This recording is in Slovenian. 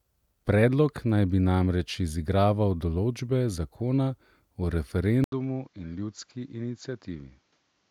Predlog naj bi namreč izigraval določbe zakona o referendumu in ljudski iniciativi.